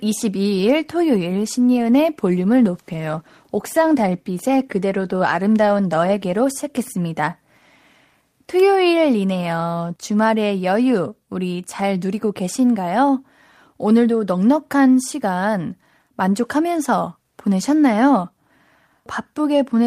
22일 토요일 신예은의 볼륨을 높여요. 옥상 달빛에 그대로도 아름다운 너에게로 시작했습니다. 토요일이네요. 주말의 여유, 우리 잘 누리고 계신가요? 오늘도 넉넉한 시간 만족하면서 보내셨나요? 바쁘게